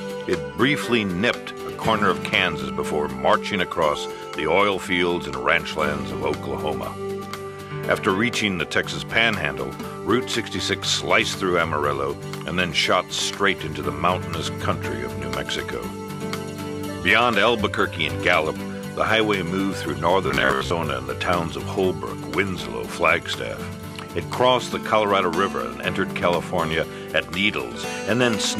It briefly nipped a corner of Kansas before marching across the oil fields and ranchlands of Oklahoma. After reaching the Texas Panhandle, Route 66 sliced through Amarillo and then shot straight into the mountainous country of New Mexico. Beyond Albuquerque and Gallup, the highway moved through northern Arizona and the towns of Holbrook, Winslow, Flagstaff. It crossed the Colorado River and entered California at Needles, and then